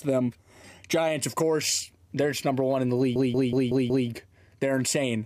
them. Giants, of course, they're just number one in the league. They're insane.